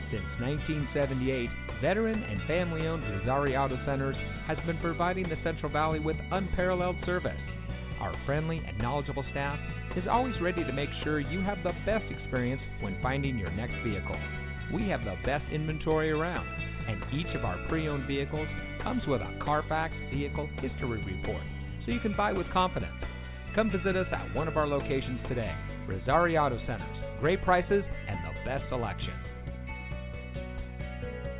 since 1978, veteran and family owned Razzari Auto Centers has been providing the Central Valley with unparalleled service. Our friendly and knowledgeable staff is always ready to make sure you have the best experience when finding your next vehicle. We have the best inventory around, and each of our pre owned vehicles comes with a Carfax Vehicle History Report so you can buy with confidence. Come visit us at one of our locations today Razzari Auto Centers. Great prices and the best selection.